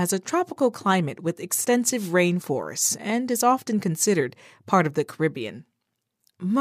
has a tropical climate with extensive rainforests and is often considered part of the Caribbean.